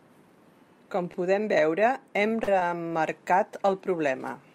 Com podem veure, hem reemmarcat el problema.